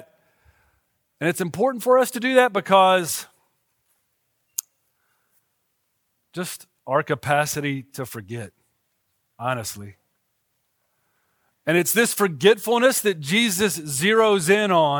And it's important for us to do that because just our capacity to forget honestly. And it's this forgetfulness that Jesus zeroes in on